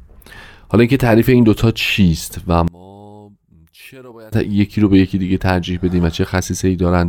حالا اینکه تعریف این دوتا چیست و ما چرا باید یکی رو به یکی دیگه ترجیح بدیم و چه خصیصه ای دارند